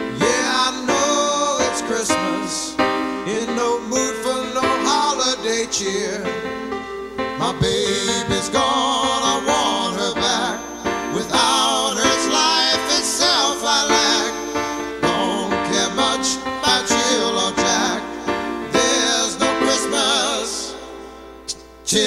I know it's Christmas, in no mood for no holiday cheer. My baby's gone, I want her back. Without her, it's life itself I lack. Don't care much about Jill or Jack. There's no Christmas